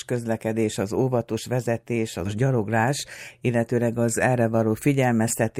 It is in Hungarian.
közlekedés, az óvatos vezetés, az gyaloglás, illetőleg az erre való figyelmeztetés,